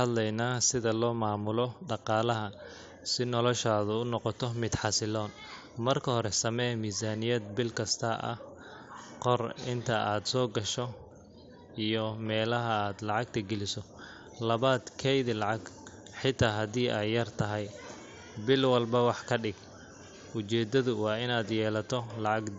hadlaynaa sida loo maamulo dhaqaalaha si noloshaadu u noqoto mid xasilloon. Marka hore, samee miisaaniyad bil kasta ah. Qor inta aad soo gasho iyo meelaha aad lacagta geliso. Labaad, kaydi lacag. Xitaa haddii ay yartahay, bil walba wax dhig. Ujeedadu waa inaad yeelato lacag